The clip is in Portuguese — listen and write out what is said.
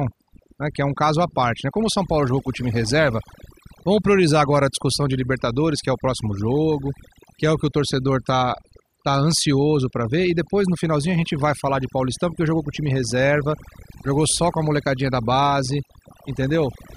né, que é um caso à parte. Né? Como o São Paulo jogou com o time reserva, vamos priorizar agora a discussão de Libertadores, que é o próximo jogo, que é o que o torcedor tá, tá ansioso para ver. E depois, no finalzinho, a gente vai falar de Paulistão, porque jogou com o time reserva, jogou só com a molecadinha da base, entendeu?